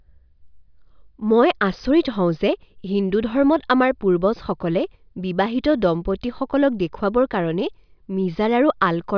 মই আচৰিত হওঁ যে হিন্দু ধৰ্মত আমাৰ পূৰ্বজসকলে বিবাহিত দম্পতীসকলক দেখুৱাবৰ কাৰণে মিজাৰ আৰু আলক'ৰক